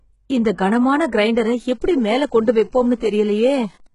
இந்த கனமான கிரைண்டர எப்படி மேல கொண்டு வெப்போம்னு தெரியலையே.